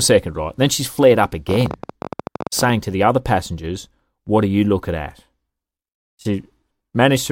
second, right? Then she's flared up again saying to the other passengers, What are you looking at? She managed to